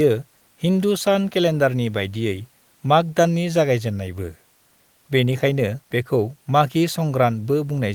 हिन्दु सान केलेन्डारनि बायदियै माघ दाननि जागायजेन्नायबो , बेनिखायनो बेखौ 'माघी संग्रांद' बो बुंनाय